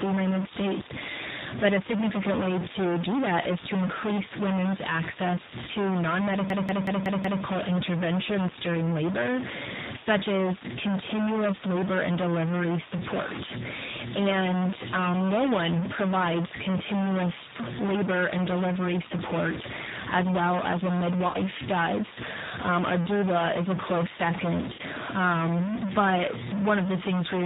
the United States. But a significant way to do that is to increase women's access to non medical interventions during labor, such as continuous labor and delivery support and um, no one provides continuous labor and delivery support as well as a midwife does. Um, a doula is a close second. Um, but one of the things we